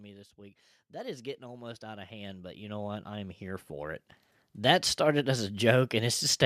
me this week. That is getting almost out of hand, but you know what? I'm here for it. That started as a joke, and it's just